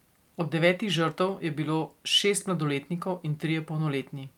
Od devetih žrtev je bilo šest mladoletnikov in trije polnoletni.